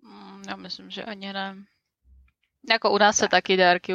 Mm, já myslím, že ani ne. Jako u nás tak. se taky dárky